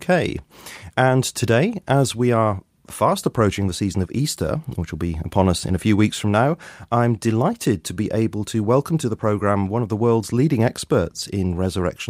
UK. And today, as we are fast approaching the season of Easter, which will be upon us in a few weeks from now, I'm delighted to be able to welcome to the programme one of the world's leading experts in resurrection